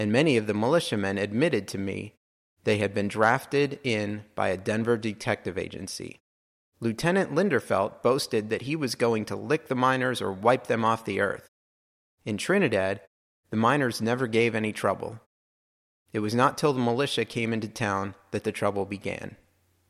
and many of the militiamen admitted to me they had been drafted in by a Denver detective agency. Lieutenant Linderfelt boasted that he was going to lick the miners or wipe them off the earth. In Trinidad, the miners never gave any trouble. It was not till the militia came into town that the trouble began.